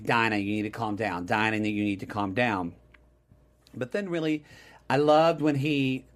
Dinah, you need to calm down. Dinah, you need to calm down. But then really, I loved when he